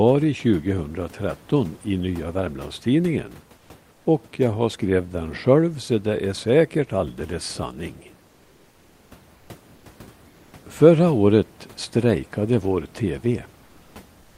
2013 i Nya Värmlandstidningen. Och jag har skrivit den själv så det är säkert alldeles sanning. Förra året strejkade vår tv.